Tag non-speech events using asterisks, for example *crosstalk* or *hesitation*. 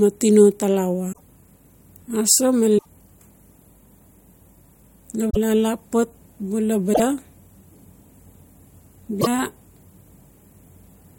ma tino talawa. Aso mele *hesitation* lavin lalapat bula ba la, bia